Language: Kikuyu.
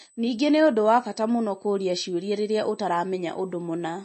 Ningĩ nĩ ũndũ wa bata mũno kũũria ciũria rĩrĩa ũtaramenya ũndũ mũna.